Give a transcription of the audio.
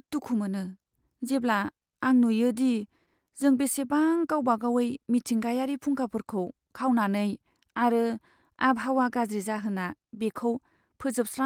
दुखु मोनो जेब्ला आं नुयोदि जों बेसेबां गावबागावयै मिथिंगायारि फुंखाफोरखौ खावनानै आरो आबहावा गाज्रि जाहोना बिखौ